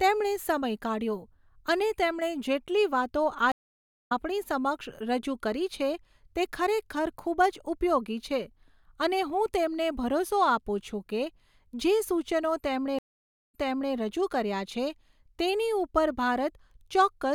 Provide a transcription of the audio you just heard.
તેમણે સમય કાઢ્યો અને તેમણે જેટલી વાતો આપણી સમક્ષ રજૂ કરી છે તે ખરેખર ખૂબ જ ઉપયોગી છે અને હું તેમને ભરોસો આપું છું કે જે સૂચનો તેમણે રજૂ કર્યા છે તેની ઉપર ભારત ચોક્કસ